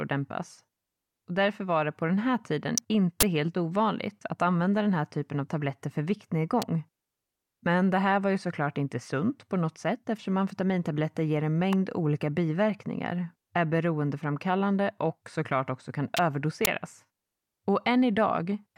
dämpas. Och därför var det på den här tiden inte helt ovanligt att använda den här typen av tabletter för viktnedgång. Men det här var ju såklart inte sunt på något sätt eftersom amfetamintabletter ger en mängd olika biverkningar, är beroendeframkallande och såklart också kan överdoseras. Och än idag